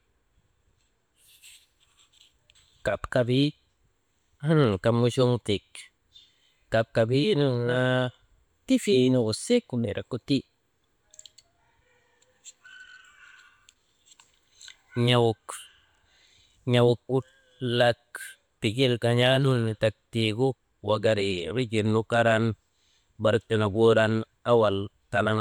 Kapkabii «hesitation» kaŋ muchoŋ tik kapkabii nun naa tifii nuŋu sek nirgu ti. N̰awuk, n̰awuk kulak tigin gan̰aanun nindak tiigu wakari rijil nu karan barik tenegu wuran owol tanaŋa.